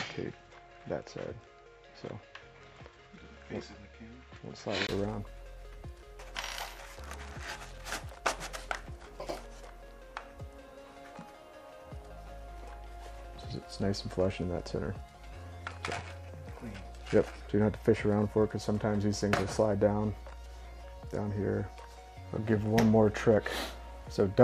tape that side. So, won't slide it around. It's nice and flush in that center. So, yep, so you don't have to fish around for it because sometimes these things will slide down, down here. I'll give one more trick. So